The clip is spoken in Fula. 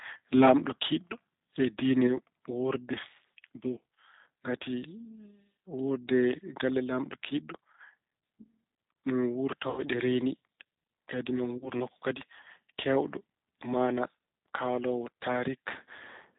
laamɗo kiiɗɗo e diine wuurde dow. Ngati wuurde galle laamɗo kiiɗɗo maa mi wuur tawa mbeɗa reeni. Kadi maa mi wuur nokku kadi keewɗo maana, kaaloowo taarik